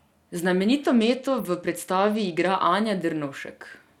Znamenito Meto v predstavi igra Anja Drnovšek.